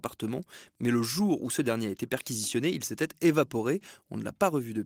appartement. Mais le jour où ce dernier a été perquisitionné, il s'était évaporé. On ne l'a pas revu